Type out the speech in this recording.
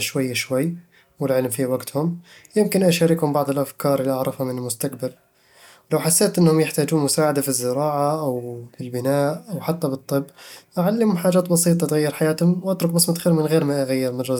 شوي شوي والعلم في وقتهم، يمكن أشاركهم ببعض الأفكار اللي أعرفها من المستقبل ولو حسيت إنهم يحتاجون مساعدة في الزراعة أو البناء أو حتى بالطب، أعلمهم حاجات بسيطة تغير حياتهم، وأترك بصمة خير بدون ما أغير مجرى